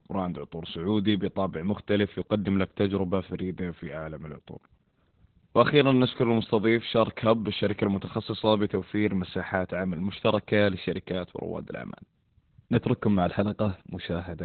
براند عطور سعودي بطابع مختلف يقدم لك تجربة فريدة في عالم العطور واخيرا نشكر المستضيف شارك هب الشركه المتخصصه بتوفير مساحات عمل مشتركه لشركات ورواد الاعمال. نترككم مع الحلقه مشاهده